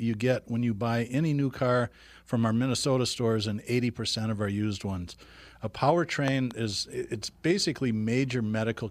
you get when you buy any new car from our Minnesota stores and 80% of our used ones. A powertrain is it's basically major medical